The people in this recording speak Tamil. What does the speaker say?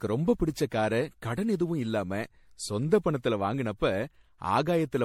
ரொம்ப பிடிச்ச கார கடன் எதுவும் இல்லாம சொந்த பணத்துல வாங்குனப்ப ஆகாயத்துல